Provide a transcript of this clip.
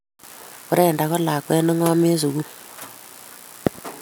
Brenda ko lakwet ne ngom en sukul